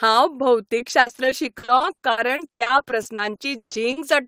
हांव भौतीकशास्त्र शिकलों कारण त्या प्रस्नांची झिंग